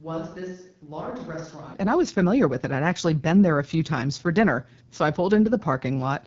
was this large restaurant, and I was familiar with it. I'd actually been there a few times for dinner. So I pulled into the parking lot,